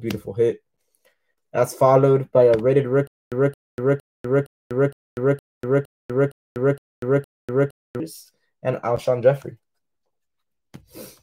beautiful hit. That's followed by a rated rookie Packers and Alshon Jeffrey.